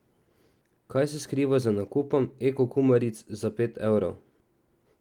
Kaj se skriva za nakupom ekokumaric za pet evrov?